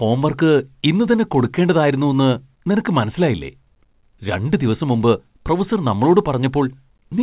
Home work ഇന്ന് തന്നെ കൊടുക്കുകേണ്ടതായിരുന്നു ന്ന് നിനക്ക് മനസ്സിലായില്ലേ? രണ്ട് ദിവസം മുമ്പ് പ്രൊഫസർ നമ്മളോട് പറഞ്ഞപ്പോൾ നീ